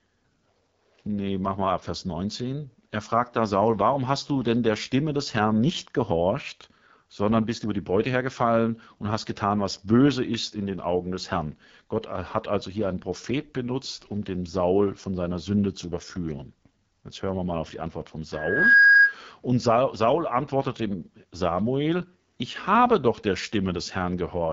Nee, mach mal ab Vers 19. Er fragt da Saul, warum hast du denn der Stimme des Herrn nicht gehorcht, sondern bist über die Beute hergefallen und hast getan, was böse ist in den Augen des Herrn. Gott hat also hier einen Prophet benutzt, um den Saul von seiner Sünde zu überführen. Jetzt hören wir mal auf die Antwort vom Saul. Und Saul antwortet dem Samuel, ich habe doch der Stimme des Herrn gehorcht